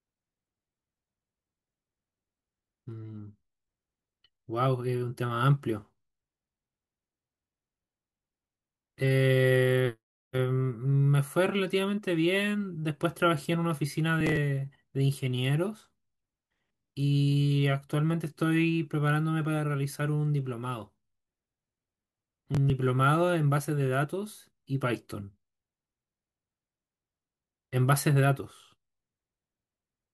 wow, es un tema amplio. Eh, em, me fue relativamente bien. Después trabajé en una oficina de, de ingenieros y actualmente estoy preparándome para realizar un diplomado. Un diplomado en bases de datos y Python. En bases de datos.